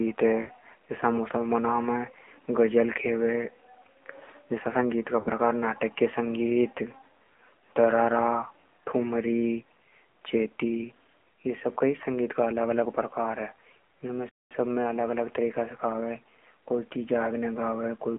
संगीत का कई अलग-अलग प्रकार है। सबमें अलग-अलग प्रकार से